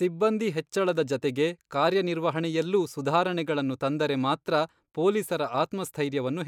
ಸಿಬ್ಬಂದಿ ಹೆಚ್ಚಳದ ಜತೆಗೆ ಕಾರ್ಯ ನಿರ್ವಹಣೆಯಲ್ಲೂ ಸುಧಾರಣೆಗಳನ್ನು ತಂದರೆ, ಮಾತ್ರ ಪೊಲೀಸರ ಆತ್ಮಸ್ಥೈರ್ಯವನ್ನು